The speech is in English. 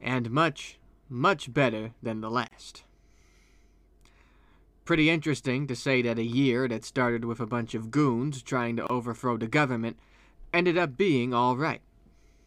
And much, much better than the last. Pretty interesting to say that a year that started with a bunch of goons trying to overthrow the government ended up being alright.